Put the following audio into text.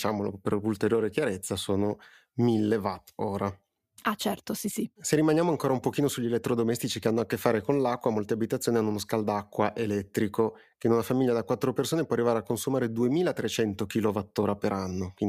diciamolo per ulteriore chiarezza, sono 1000 watt ora. Ah certo, sì sì. Se rimaniamo ancora un pochino sugli elettrodomestici che hanno a che fare con l'acqua, molte abitazioni hanno uno scaldacqua elettrico che in una famiglia da quattro persone può arrivare a consumare 2300 kWh per anno,